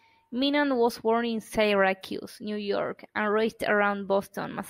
Menand was born in Syracuse, New York, and raised around Boston,